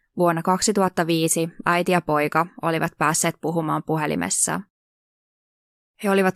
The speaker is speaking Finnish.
vuonna 2005 äiti ja poika olivat päässeet puhumaan puhelimessa. He olivat